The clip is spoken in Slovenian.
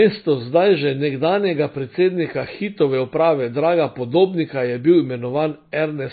Namesto zdaj že nekdanjega predsednika Hitove uprave Draga Podobnika je bil imenovan Ernest